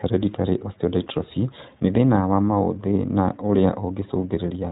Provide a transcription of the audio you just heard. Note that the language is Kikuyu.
hereditary osteodystrophy nĩ thĩna wa maũthi na ũrĩa ũngĩcũngĩrĩria